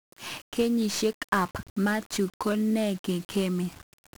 Kenyishek kap Mathew:ngo ne ke'ngeme.